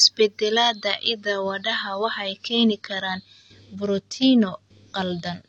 Isbeddellada hidda-wadaha waxay keeni karaan borotiinno khaldan.